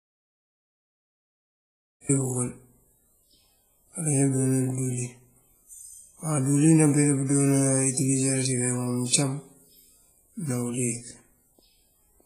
kël balon ja bundoona yël díwëlin. Má díwëlin ndapee pëwitëlizira ţí de mom mëcam ná uliyëk,